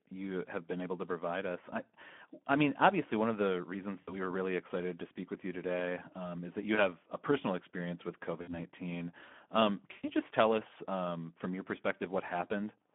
you have been able to provide us. I, I mean, obviously, one of the reasons we were really excited to speak with you today um, is that you have a personal experience with COVID 19. Um, can just tell us, um, from your perspective, what happened